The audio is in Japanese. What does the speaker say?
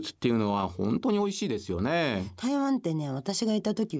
ーツっていうのは本当に美味しいですよね台湾ってね私がいた時